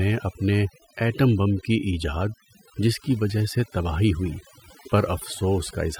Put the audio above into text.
نے اپنے atom bomb کی ایجاد، جس کی وجہ سے تباہی ہوئی، پر افسوس کا اظہار